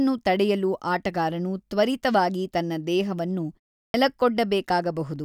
ತಡೆಯಲು ಆಟಗಾರನು ತ್ವರಿತವಾಗಿ ತನ್ನ ದೇಹವನ್ನು ನೆಲಕ್ಕೊಡ್ಡಬೇಕಾಗಬಹುದು.